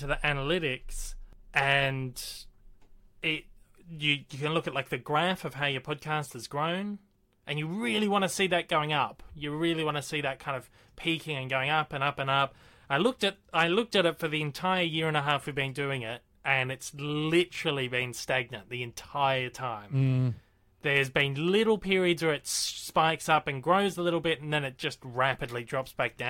the analytics and it you you can look at like the graph of how your podcast has grown, and you really want to see that going up. You really want to see that kind of peaking and going up and up and up. I looked at I looked at it for the entire year and a half we've been doing it, and it's literally been stagnant the entire time. Mm. There's been little periods where it spikes up and grows a little bit, and then it just rapidly drops back